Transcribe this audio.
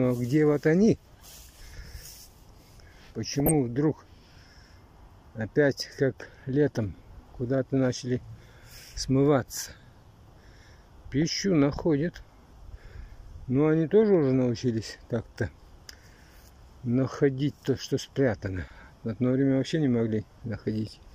где вот они? Почему вдруг опять как летом куда-то начали смываться. Пищу находят. Но ну, они тоже уже научились как-то находить то, что спрятано. В одно время вообще не могли находить.